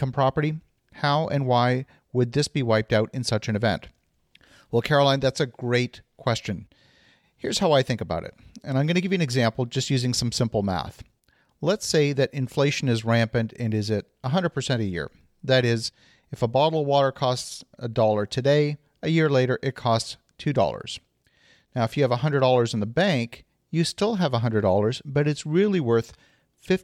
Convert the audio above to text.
property? How and why would this be wiped out in such an event? Well, Caroline, that's a great question. Here's how I think about it, and I'm going to give you an example just using some simple math. Let's say that inflation is rampant and is at 100% a year. That is, if a bottle of water costs a dollar today, a year later it costs $2. Now, if you have $100 in the bank, you still have $100, but it's really worth